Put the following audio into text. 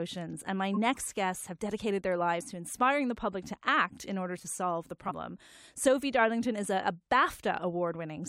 oceans, and my next guests have dedicated their lives to inspiring the public to act in order to solve the problem. Sophie Darlington is a, a BAFTA award winning